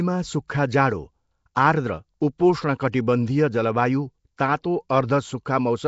सुख्खा जाडो, आर्द्र उपोष्णकटिबंधीय जलवायु तातो अर्ध सुख्खा